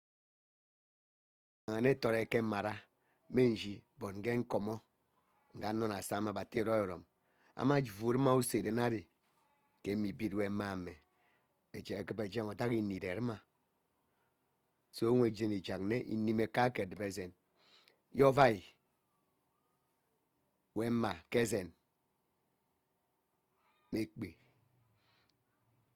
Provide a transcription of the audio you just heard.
ighame tore ike mmara mme ishi but age nkomo ugee ano same ebe ate iromirom ame avuu ruma userem ari gee ebu we mmema ejeck egeep odak eni irerume so nwe jeni ijack mma eni mme kaka eduboezen yo orai we mma ke ezea